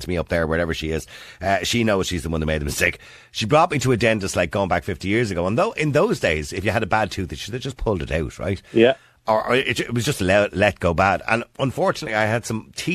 to me up there, wherever she is, uh, she knows she's the one that made the mistake. She brought me to a dentist like going back 50 years ago. And though in those days, if you had a bad tooth, they should have just pulled it out, right? Yeah. Or, or it, it, was just let, let go bad. And unfortunately, I had some teeth,